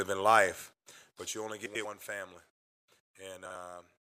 live in life, but you only get one family. And um,